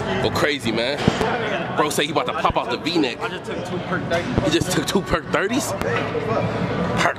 crazy, man. Bro say he about to pop off the V-neck. He just took two perk 30s. perk